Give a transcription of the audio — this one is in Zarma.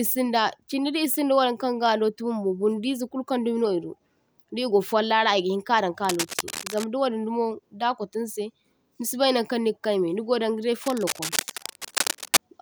nisinda chindi da isinda wayaŋ kaŋ ga loti bumbo bundize kulkaŋdumi idu digo follara igi hinkadaŋ ka loti, zam di wadin dumo da kwato nise nisi bai naŋkaŋ nigi kaime, nigo daŋgadai follokwam,